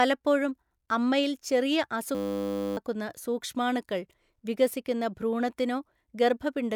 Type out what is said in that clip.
പലപ്പോഴും, അമ്മയിൽ ചെറിയ അസുഖങ്ങൾ ഉണ്ടാക്കുന്ന സൂക്ഷ്മാണുക്കൾ, വികസിക്കുന്ന ഭ്രൂണത്തിനോ ഗര്‍ഭപിണ്ഡത്തിനോ